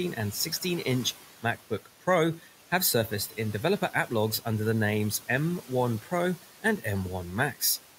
and 16 inch MacBook Pro have surfaced in developer app logs under the names M1 Pro and M1 Max.